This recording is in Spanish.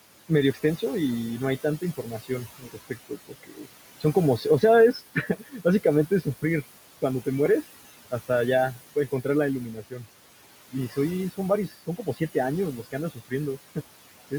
medio extenso y no hay tanta información al respecto porque son como, se- o sea, es básicamente sufrir cuando te mueres hasta ya pues, encontrar la iluminación. Y soy, son varios, son como siete años los que andas sufriendo. Es,